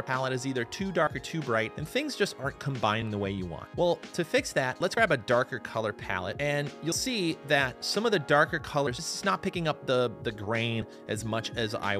palette is either too dark or too bright and things just aren't combining the way you want. Well, to fix that, let's grab a darker color palette and you'll see that some of the darker colors, this is not picking up the, the grain as much as I